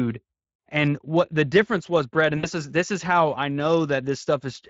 And what the difference was, Brett, and this is this is how I know that this stuff is